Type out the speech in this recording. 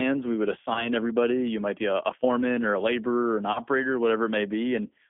plans. We would assign everybody. You might be a, a, foreman or a laborer or an operator, whatever it may be. And